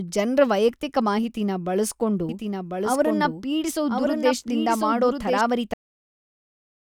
ಜನ್ರ ವೈಯಕ್ತಿಕ ಮಾಹಿತಿನ ಬಳಸ್ಕೊಂಡು ಅವ್ರನ್ನ ಪೀಡಿಸೋ ದುರುದ್ದೇಶದಿಂದ ಮಾಡೋ ಥರಾವರಿ